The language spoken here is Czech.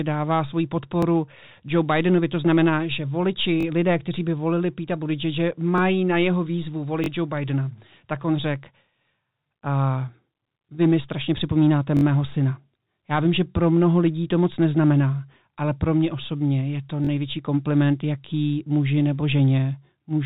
dává svoji podporu Joe Bidenovi, to znamená, že voliči, lidé, kteří by volili Pete Buttigieg, že mají na jeho výzvu volit Joe Bidena, tak on řekl, uh, vy mi strašně připomínáte mého syna. Já vím, že pro mnoho lidí to moc neznamená, ale pro mě osobně je to největší kompliment, jaký muži nebo ženě můžu